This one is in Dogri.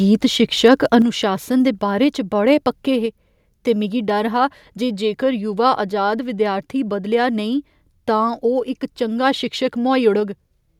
शिक्षक अनुशासन दे बारे च बड़े पक्के हे, ते मिगी डर हा जे जेकर युवा अजाद विद्यार्थी बदलेआ नेईं तां ओह् इक चंगा शिक्षक मुहाई ओड़ग।